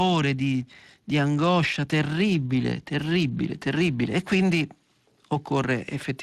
dolore, di, di angoscia terribile, terribile, terribile. E quindi occorre